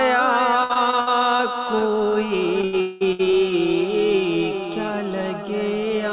कोई क्या लगे